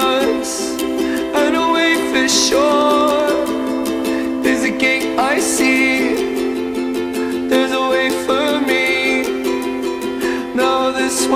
us, and away for sure. There's a gate I see, there's a way for me. Now this